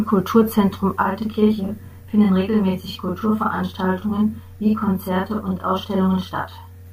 "Kulturzentrum „Alte Kirche“" finden regelmäßig Kulturveranstaltungen wie Konzerte und Ausstellungen statt.